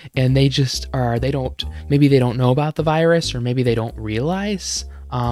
And they just are, they don't, maybe they don't know about the virus or maybe they don't realize um,